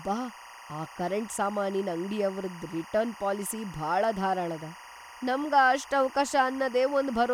ಅಬ್ಬಾ ಆ ಕರೆಂಟ್‌ ಸಾಮಾನಿನ್‌ ಅಂಗ್ಡಿಯವ್ರದ್‌ ರಿಟರ್ನ್‌ ಪಾಲಿಸಿ ಭಾಳ ಧಾರಾಳದ; ನಮ್ಗ ಅಷ್ಟ್ ಅವ‌ಕಾಶ್ ಅನ್ನದೇ ಒಂದ್